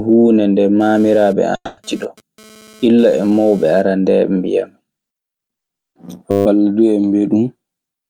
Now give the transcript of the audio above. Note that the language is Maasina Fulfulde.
huunde nde maamiraaɓe acci ɗon. Illa e mawɓe anndeeɓe mbiyammi. Walla duu eɓe mbiya ɗun